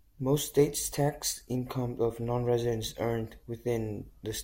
Most states tax income of nonresidents earned within the